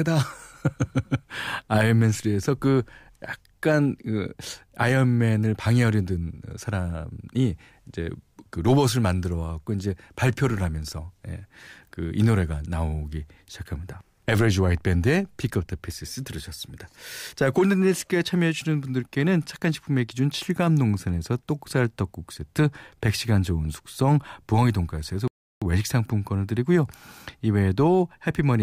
노래다. 아이언맨 3에서 그 약간 그 아이언맨을 방해하려는 사람이 이제 그 로봇을 만들어 갖고 이제 발표를 하면서 예, 그 이 노래가 나오기 시작합니다. 에브리지 와이트 밴드의 픽업 더 피스스 들으셨습니다. 자, 골든 디스크에 참여해 주는 분들께는 착한 식품의 기준 7감 농산에서 똑살 떡국 세트, 100시간 좋은 숙성 부엉이 돈가스에서 외식 상품권을 드리고요. 이외에도 해피머니